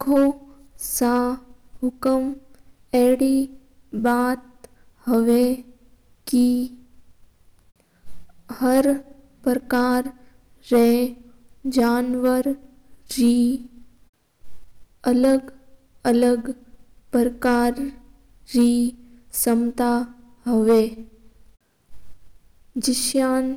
सा हुकूम हर प्रकार रा जानवर रा अलग-अलग क्षमता हवा। जसा